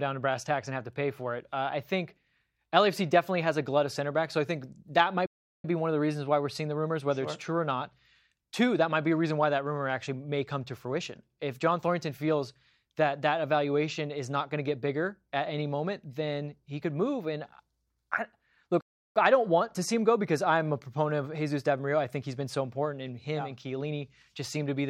down to brass tacks and have to pay for it. Uh, I think LAFC definitely has a glut of center backs, so I think that might be one of the reasons why we're seeing the rumors, whether sure. it's true or not. Two, that might be a reason why that rumor actually may come to fruition. If John Thorrington feels that that evaluation is not going to get bigger at any moment, then he could move. And I, look, I don't want to see him go because I'm a proponent of Jesus Demario. I think he's been so important, and him yeah. and Chiellini just seem to be